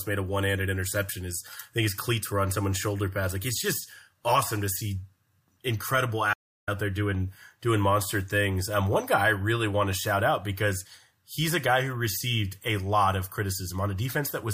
made a one handed interception. His I think his cleats were on someone's shoulder pads. Like it's just awesome to see incredible athletes out there doing doing monster things. Um, one guy I really want to shout out because he's a guy who received a lot of criticism on a defense that was